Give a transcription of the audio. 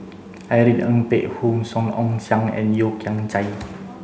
Irene Ng Phek Hoong Song Ong Siang and Yeo Kian Chai